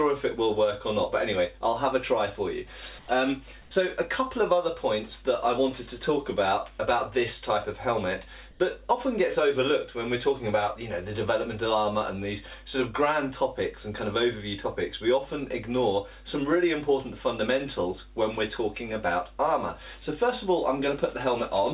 if it will work or not, but anyway, I'll have a try for you. Um, so a couple of other points that I wanted to talk about, about this type of helmet that often gets overlooked when we're talking about you know the development of armor and these sort of grand topics and kind of overview topics we often ignore some really important fundamentals when we're talking about armor so first of all I'm going to put the helmet on